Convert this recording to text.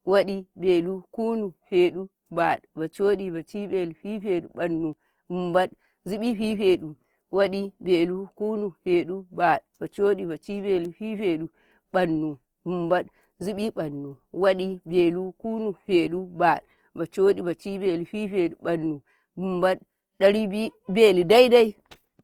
waɗi, belu, kunnu, feɗu, baɗu, bacoɗi, bacibelu, fifedu, mbannu, Nnbad zubi mbannu, waɗi, belu, kunnu, feɗu baɗu, bacoɗi, bacibelu, fifedu, mbannu, Nnbad, dari belu dai-dai.